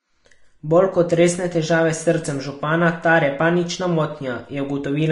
Bolj kot resne težave s srcem župana tare panična motnja, je ugotovila